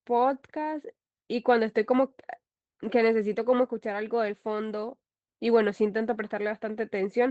podcasts y cuando estoy como que necesito como escuchar algo del fondo. Y bueno, sí intento prestarle bastante atención.